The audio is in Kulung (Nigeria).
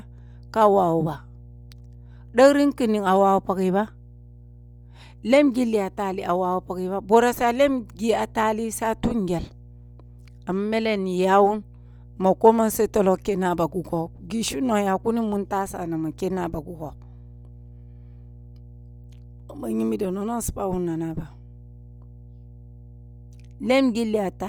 ka wawu ba degri nicini a wawu ba, lem gili a tali a wawu page ba borah saya lemgi a tali suya ta ngel amme meli ni ye wun ma koman sai tolo kena a ba gugogo, gi shidon ga kuni mi tabe na ma kenna a ba guggo bayimbi du nono su